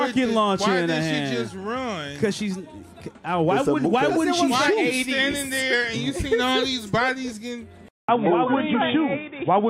Larkin launcher in her hand. Why did she just run? Because she's. Uh, why would why wouldn't she shoot? Standing there and you seen all these bodies getting. Why, why wouldn't you shoot? 80s. Why